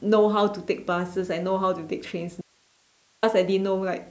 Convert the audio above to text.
know how to take buses I know how to take trains past I didn't know like